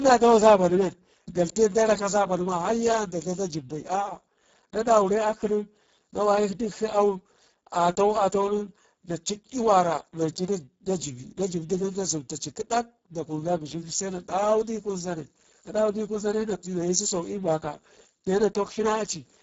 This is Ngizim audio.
nedawa zabanu men kalte darakka zabanu bai ma naiya dada dajib bai a'a na daure akshi nen nawayi dikshi awau nen atau atonen na cikɗi wara nanci na jibe na jibdi nen na zemtaci kədak da kun gagəzhenkshi na dawudi i'kun zanai, na dawudi i'kun zanai nen nayidu i'susau i'baka nayi na takshina aci